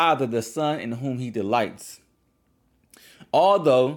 father the son in whom he delights." Although